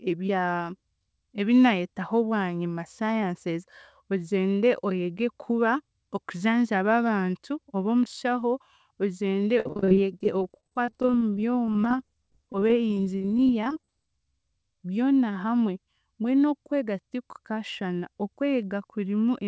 ebya, ebi naayetaho bwanyima sciences, ogyende oyege kuba okujanjaba abantu obe omushaho, ogyende oyege okukwata omu byoma obe engineer byona hamwe, mbwenu okwega tikukaashwana, okwega kurimu